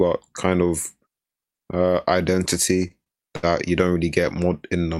but kind of uh, identity that you don't really get mod in the